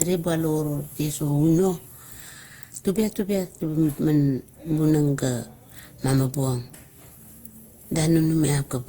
bulang uro ties ouno, tubiat, tubiat baman bunang ga maguon dunununiap, ga